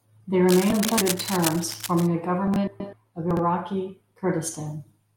They remained on good terms, forming a government of Iraqi Kurdistan.